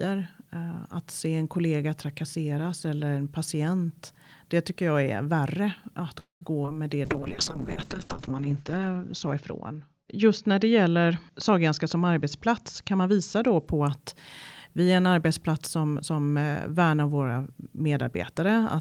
Eh, att se en kollega trakasseras eller en patient. Det tycker jag är värre att gå med det dåliga samvetet att man inte sa ifrån. Just när det gäller Sahlgrenska som arbetsplats kan man visa då på att vi är en arbetsplats som, som eh, värnar våra medarbetare.